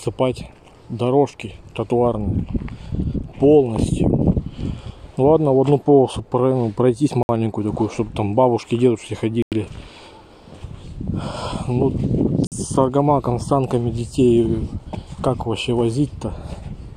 посыпать дорожки тротуарные полностью. Ну ладно, в одну полосу ну, пройтись маленькую такую, чтобы там бабушки, дедушки ходили. Ну, с аргамаком, с санками детей, как вообще возить-то?